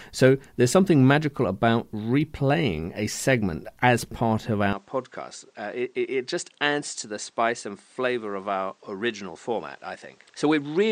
So there's something magical about replaying a segment as part of our podcast. Uh, it, it just adds to the spice and flavor of our original format, I think. So we're really